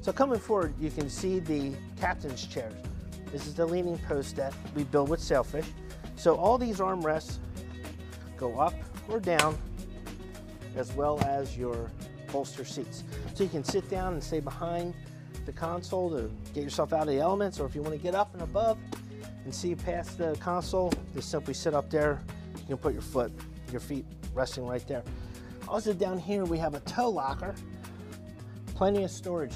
So coming forward, you can see the captain's chairs. This is the leaning post that we build with Sailfish. So all these armrests go up or down as well as your bolster seats. So you can sit down and stay behind the console to get yourself out of the elements, or if you want to get up and above and see past the console, just simply sit up there. You can put your foot, your feet resting right there. Also down here, we have a tow locker. Plenty of storage